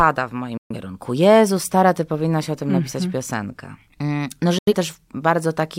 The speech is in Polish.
pada w moim kierunku. Jezu, stara, ty powinnaś o tym napisać mhm. piosenkę. Mm, no, żyję też w bardzo taki